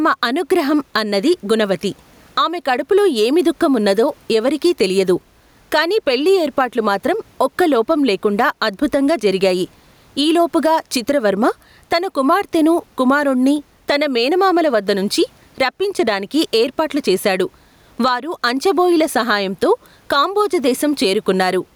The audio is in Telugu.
అనుగ్రహం అన్నది గుణవతి, ఆమె కడుపులో ఏమి దుఖం ఉన్నదో, ఎవ్వరికీ తెలియదు, కాని పెళ్లి ఏర్పాట్లు మాత్రం ఒక్కలోపం లేకుండా అద్భుతంగా జరిగాయి, ఈలోపుగా చిత్రవర్మ తన కుమార్తెనూ కుమారుణ్ణీ తన మేనమామల వద్దనుంచి, రప్పించడానికి ఏర్పాట్లుచేశాడు, వారు అంచెబోయీల సహాయంతో కాంభోజదేశం చేరుకున్నారు.